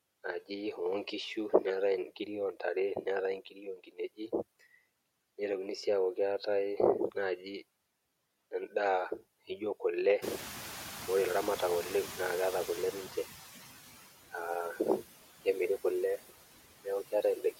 naaji o nkishu, o ntare neatai inkiri o nkinejik. Neitokini sii aaku keatai endaa naaji naijo kule, ore ilaramatak oleng naa keata kule ninche naa kemiri kule neaku keatai indaiki